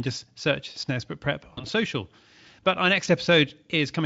just search Snaresbrook Prep social. But our next episode is coming